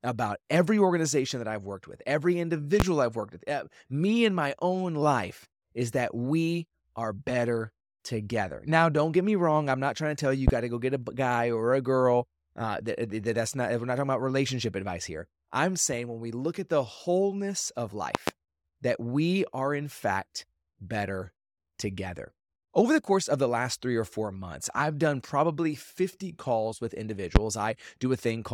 about every organization that I've worked with, every individual I've worked with, eh, me in my own life, is that we are better together. Now, don't get me wrong. I'm not trying to tell you you got to go get a guy or a girl. Uh, that, that, that's not, we're not talking about relationship advice here. I'm saying when we look at the wholeness of life, that we are in fact better together. Over the course of the last three or four months, I've done probably 50 calls with individuals. I do a thing